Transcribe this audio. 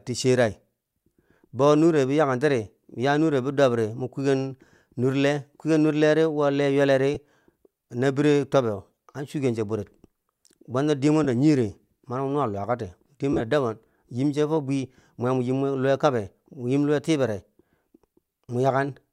ti cherai, bo nure biya ken tiri nure bidob ri mwin kwiken nurleh, kwiken nur lee ri wo lee yweleri, na bire tobe an chuken che bwirit, bwenta diyemendo nyiri, mamo nuwa Luwakati, diyemendo daban yim che fo bwi, mwe mo yim Luwe mwe kabe, mu luwe tibere mun yake